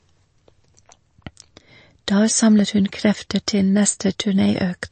Der samlet hun krefter til neste turnéøkt.